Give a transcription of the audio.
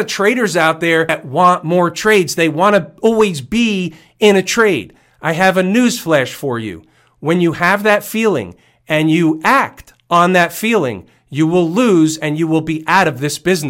of traders out there that want more trades. They want to always be in a trade. I have a newsflash for you. When you have that feeling, and you act on that feeling, you will lose and you will be out of this business.